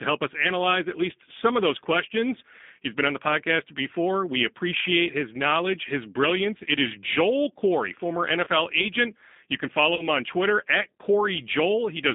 help us analyze at least some of those questions, he's been on the podcast before. We appreciate his knowledge, his brilliance. It is Joel Corry, former NFL agent. You can follow on Twitter at Corry Joel. He does